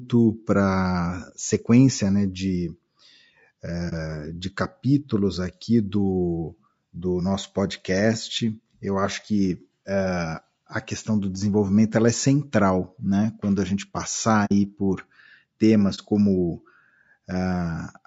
para sequência né, de, é, de capítulos aqui do, do nosso podcast. Eu acho que é, a questão do desenvolvimento ela é central, né? Quando a gente passar aí por temas como ah,